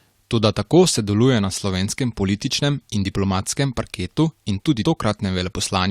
Toda tako se deluje na slovenskem političnem in diplomatskem parketu in tudi tokratne veleposlaniške